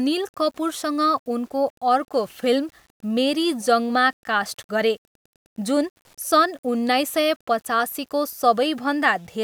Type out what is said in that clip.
अनिल कपुरसँग उनको अर्को फिल्म मेरी जङ्गमा कास्ट गरे, जुन सन् उन्नाइस सय पचासीको सबैभन्दा